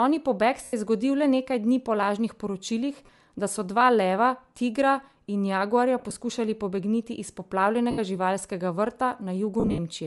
Slonji pobeg je zgodil le nekaj dni po lažnih poročilih, da so dva leva, tigra in jaguarja poskušali pobegniti iz poplavljenega živalskega vrta na jugu Nemčije.